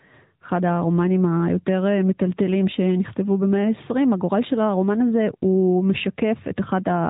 אחד הרומנים היותר אה, מטלטלים שנכתבו במאה ה-20, הגורל של הרומן הזה הוא משקף את אחת